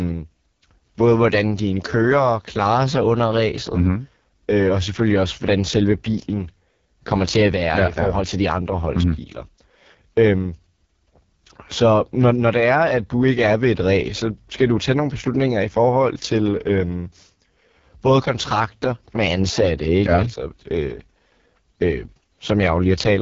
øhm, både hvordan dine kører klarer sig under racet, mm-hmm. øh, og selvfølgelig også, hvordan selve bilen kommer til at være ja, i forhold ja. til de andre holds mm-hmm. Øhm, så når, når det er, at du ikke er ved et ræ, så skal du tage nogle beslutninger i forhold til øhm, både kontrakter med ansatte, ikke? Ja. Altså, øh, øh, som jeg jo lige har talt